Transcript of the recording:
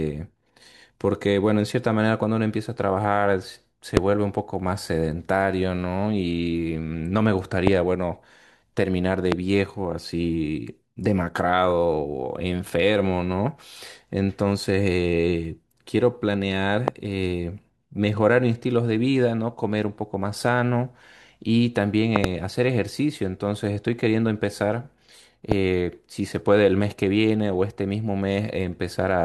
Eh, porque, bueno, en cierta manera cuando uno empieza a trabajar s- se vuelve un poco más sedentario, ¿no? Y mm, no me gustaría, bueno, terminar de viejo así demacrado o enfermo, ¿no? Entonces, eh, quiero planear eh, mejorar mis estilos de vida, ¿no? Comer un poco más sano y también eh, hacer ejercicio. Entonces, estoy queriendo empezar eh, si se puede el mes que viene o este mismo mes eh, empezar a